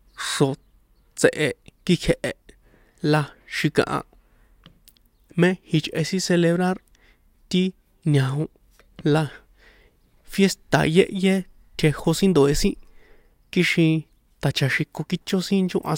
xro̱ tse̱he̱ kjíkjehe̱ la xi̱kaha mé jichꞌe sin celebrar ti ñao la fiésta̱ yéhyé tjejó sin ndoe̱ sin kixin tjacha̱xi̱ko kícho sin nchóhan